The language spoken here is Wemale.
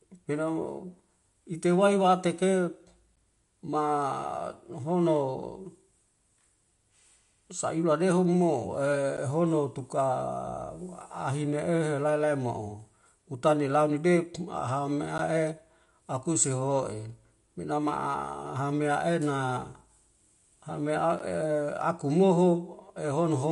Penamo itewai wateke ma hono sailuadeho mo hono tuka hine ehe lailaimo'o utani lamu de aha me ae akuse hoe menama hamea ena hame akumoho ehono